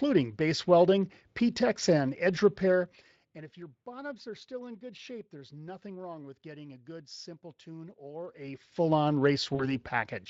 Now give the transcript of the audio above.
including base welding, PTEX, and edge repair. And if your bottoms are still in good shape, there's nothing wrong with getting a good simple tune or a full on race worthy package.